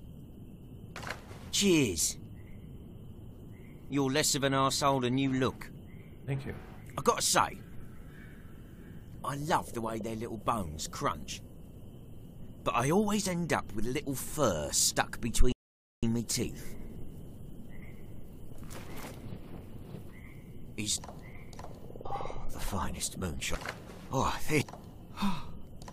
Cheers. You're less of an arsehole than you look. Thank you. I gotta say, I love the way their little bones crunch. But I always end up with a little fur stuck between my teeth. He's oh, the finest moonshot. Oh, I think.